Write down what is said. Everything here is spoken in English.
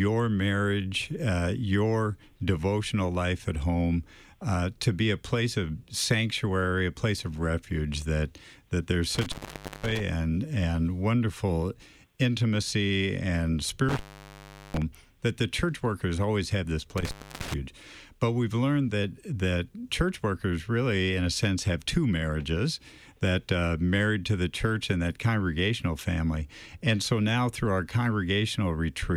your marriage, uh, your devotional life at home, uh, to be a place of sanctuary, a place of refuge. That that there's and and wonderful intimacy and spiritual that the church workers always have this place refuge. But we've learned that that church workers really, in a sense, have two marriages: that uh, married to the church and that congregational family. And so now, through our congregational retreats,